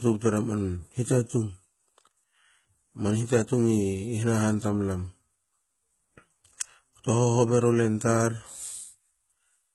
hatubutera man hitatung. man hitatung i hana han tamlam. kto hohomi eru len tar